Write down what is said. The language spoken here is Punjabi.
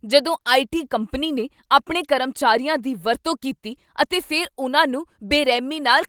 ਜਦੋਂ ਆਈ.ਟੀ. ਕੰਪਨੀ ਨੇ ਆਪਣੇ ਕਰਮਚਾਰੀਆਂ ਦੀ ਵਰਤੋਂ ਕੀਤੀ ਅਤੇ ਫਿਰ ਉਨ੍ਹਾਂ ਨੂੰ ਬੇਰਹਿਮੀ ਨਾਲ